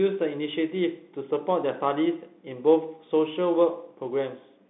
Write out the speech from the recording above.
use the initiative to support their studies in both social work programmes